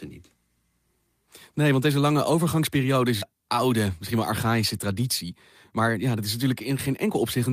niet. Nee, want deze lange overgangsperiode is dus oude, misschien wel archaïsche traditie. Maar ja, dat is natuurlijk in geen enkel opzicht een